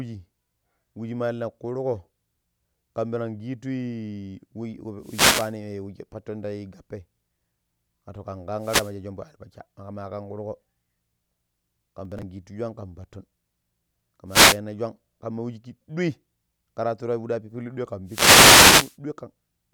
wujii, wuji ma ilikurgo kan penna kettu wu wushipani wapatton ta gabpai wato kan kankra maja soonvoi albassa kama kankurko kan penen kittu swan kan patton, kama kerina swan kam ma wu shikii, doi, kara tura pidua pipillu doi kan pipillu kan pilua shikki moi doi